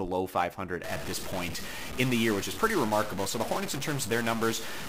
below 500 at this point in the year, which is pretty remarkable. So the Hornets, in terms of their numbers,